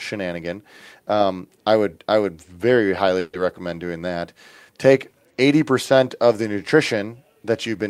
shenanigan um, i would i would very highly recommend doing that take 80% of the nutrition that you've been